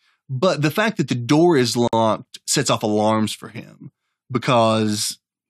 But the fact that the door is locked sets off alarms for him because